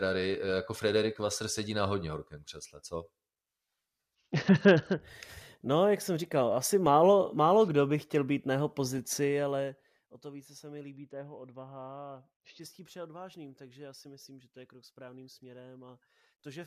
Ferrari, eh, jako Frederik Wasser sedí na hodně horkém křesle, co? No, jak jsem říkal, asi málo, málo kdo by chtěl být na jeho pozici, ale o to více se mi líbí ta jeho odvaha a štěstí při odvážným, takže já si myslím, že to je krok správným směrem a to, že